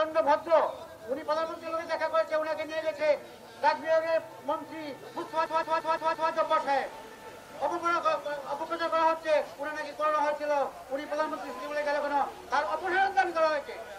চন্দ্র ভদ্র উনি প্রধানমন্ত্রীর লোকে দেখা করেছে ওনাকে নিয়ে গেছে ডাক বিভাগের মন্ত্রী পুষ্পা জব্বা সাহেব অপপ্রচার করা হচ্ছে উনি নাকি করানো হয়েছিল উনি প্রধানমন্ত্রী বলে গেল কেন তার অপসারণ দাবি করা হয়েছে